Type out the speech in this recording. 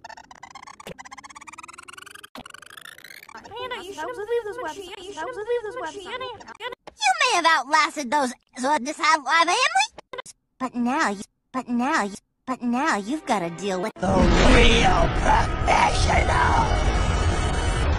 You may have outlasted those so this family, but now you, but now you, but now you've got to deal with the real problem.